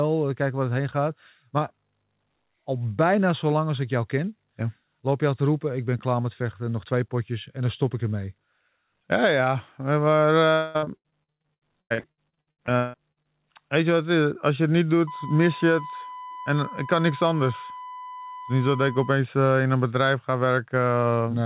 eh, kijken waar het heen gaat. Maar al bijna zo lang als ik jou ken, ja. loop je al te roepen, ik ben klaar met vechten, nog twee potjes en dan stop ik ermee. Ja, ja, maar eh, kijk, weet je wat, als je het niet doet, mis je het en ik kan niks anders. Het is niet zo dat ik opeens eh, in een bedrijf ga werken eh, nee.